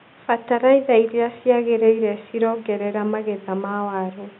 Bataraitha iria ciagĩrĩire cirongerera magetha ma waru.